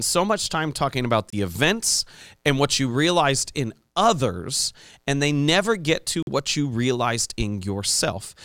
so much time talking about the events and what you realized in others and they never get to what you realized in yourself.